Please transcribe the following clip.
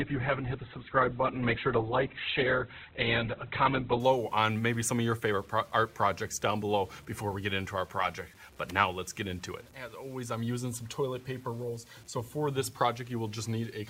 if you haven't hit the subscribe button. Make sure to like, share, and comment below on maybe some of your favorite pro art projects down below before we get into our project. But now let's get into it. As always, I'm using some toilet paper rolls. So for this project, you will just need a